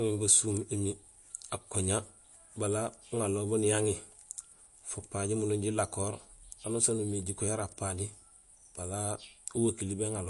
basuum émiir akoña bala uŋanlool bun niyaŋi fook pa jimundum jilakoor anusaan numiir éjiko yara apali bala uwakili béŋanlool